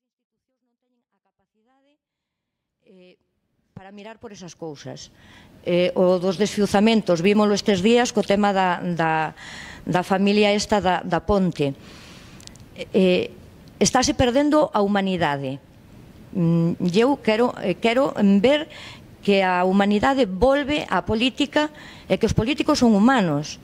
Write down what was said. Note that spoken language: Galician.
institucións non teñen a capacidade eh, para mirar por esas cousas eh, o dos desfiuzamentos, vímolo estes días co tema da, da, da familia esta da, da Ponte. Eh, estáse perdendo a humanidade. Mm, eu quero, eh, quero ver que a humanidade volve á política e que os políticos son humanos.